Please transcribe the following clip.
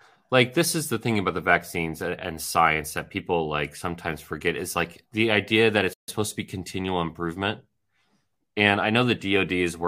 like this is the thing about the vaccines and, and science that people like sometimes forget is like the idea that it's supposed to be continual improvement and i know the dod is